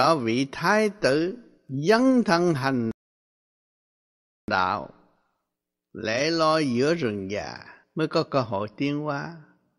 vị thái tử dấn thân hành đạo lễ loi giữa rừng già mới có cơ hội tiến hóa